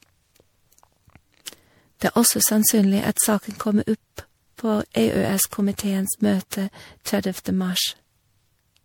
Det er også sannsynlig at saken kommer opp på EØS-komiteens møte 30. mars.